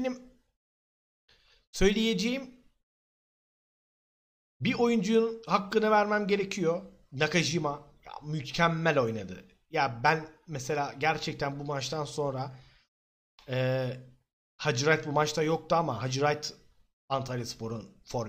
benim söyleyeceğim bir oyuncunun hakkını vermem gerekiyor. Nakajima. Ya, mükemmel oynadı. Ya ben mesela gerçekten bu maçtan sonra e, Hacı Wright bu maçta yoktu ama Hacı Wright Antalya Spor'un